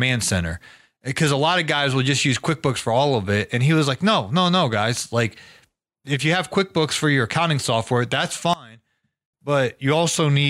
command center because eh, a lot of guys will just use QuickBooks for all of it. And he was like, no, no, no, guys, like. If you have QuickBooks for your accounting software, that's fine, but you also need